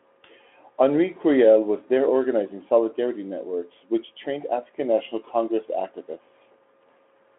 Henri Curiel was there organizing "solidarity networks," which trained African National Congress activists.